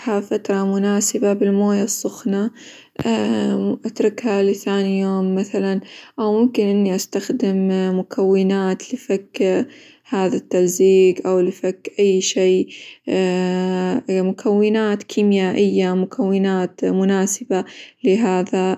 فترة مناسبة بالموية السخنة اتركها لثاني يوم مثلًا، أو ممكن إني استخدم مكونات لفك هذا التلزيق، أو لفك أي شي، مكونات كيميائية، مكونات مناسبة لهذا